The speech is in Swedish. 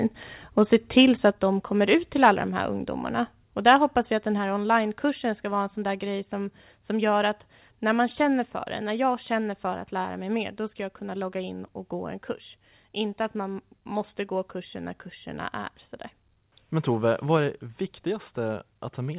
och se till så att de kommer ut till alla de här ungdomarna. Och där hoppas vi att den här onlinekursen ska vara en sån där grej som, som gör att när man känner för det, när jag känner för att lära mig mer, då ska jag kunna logga in och gå en kurs. Inte att man måste gå kursen när kurserna är sådär. Men Tove, vad är det viktigaste att ta med